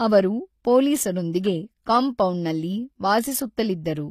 ಅವರು ಪೊಲೀಸರೊಂದಿಗೆ ಕಾಂಪೌಂಡ್‌ನಲ್ಲಿ ವಾಸಿಸುತ್ತಲಿದ್ದರು.